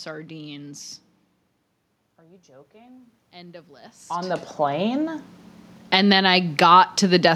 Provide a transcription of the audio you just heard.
sardines. Are you joking? End of list. On the plane? And then I got to the